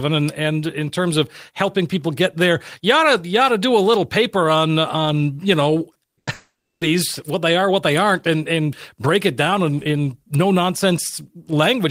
and, and in terms of helping people get there. You ought to, you ought to do a little paper on, on you know, annuities, what they are, what they aren't, and, and break it down in, in no nonsense language